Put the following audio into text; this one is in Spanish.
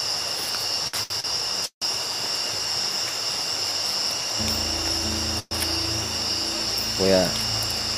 voy a